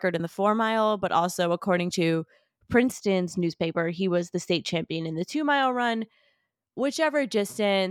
record in the 4 mile, but also according to Princeton's newspaper, he was the state champion in the 2 mile run, whichever distance,